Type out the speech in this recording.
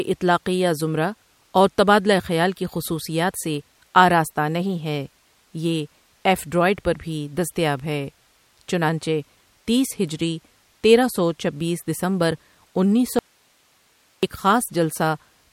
اطلاقیہ زمرہ اور تبادلہ خیال کی خصوصیات سے آراستہ نہیں ہے یہ ایف ڈروید پر بھی دستیاب ہے چنانچہ تیس ہجری تیرہ سو چبیس دسمبر انیس سو ایک خاص جلسہ